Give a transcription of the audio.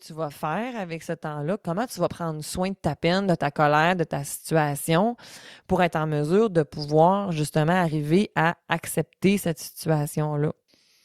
tu vas faire avec ce temps-là? Comment tu vas prendre soin de ta peine, de ta colère, de ta situation pour être en mesure de pouvoir justement arriver à accepter cette situation-là?